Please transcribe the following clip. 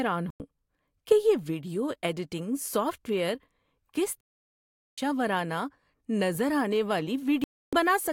حیران ہوں کہ یہ ویڈیو ایڈیٹنگ سافٹ ویئر کس پیشہ ورانہ نظر آنے والی ویڈیوز بنا